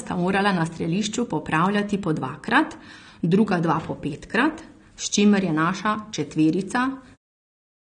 sta morala na strelišču popravljati po dvakrat, druga dva po petkrat, s čimer je naša četverica za zmagovalci